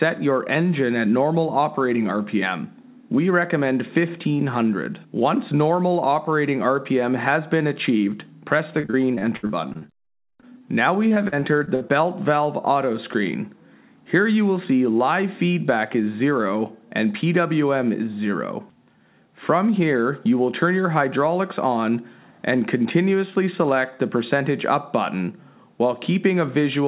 set your engine at normal operating RPM. We recommend 1500. Once normal operating RPM has been achieved, Press the green enter button. Now we have entered the belt valve auto screen. Here you will see live feedback is zero and PWM is zero. From here, you will turn your hydraulics on and continuously select the percentage up button while keeping a visual